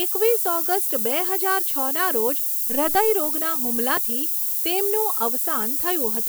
એકવીસ ઓગસ્ટ બે હજાર છના રોજ હૃદય રોગના હુમલાથી તેમનું અવસાન થયું હતું.